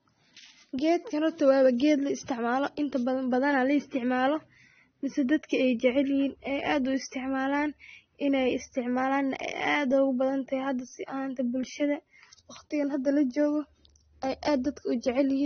Geedkan horta waa ba geed la isticmaalo inta badan badanaa la isticmaalo mise dadka ay jecelyihin ay aad u isticmaalan inay isticmaalaane ay aad ogu badanatahe hada si ahanta bulshada waqtigan hada lojoogo ay aad dadka u jecelyihiin.